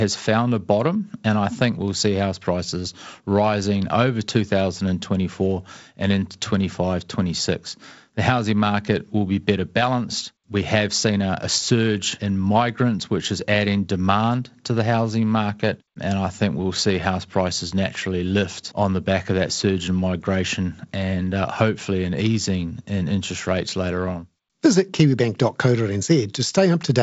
has found a bottom, and I think we'll see house prices rising over 2024 and into 25, 26. The housing market will be better balanced. We have seen a, a surge in migrants, which is adding demand to the housing market. And I think we'll see house prices naturally lift on the back of that surge in migration and uh, hopefully an easing in interest rates later on. Visit kiwibank.co.nz to stay up to